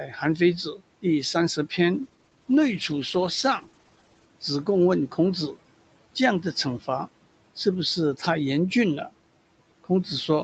《韩非子》第三十篇《内处说上》，子贡问孔子：“这样的惩罚是不是太严峻了？”孔子说